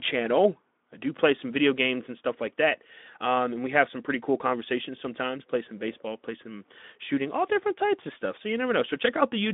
channel. I do play some video games and stuff like that. Um, and we have some pretty cool conversations sometimes, play some baseball, play some shooting, all different types of stuff. So you never know. So check out the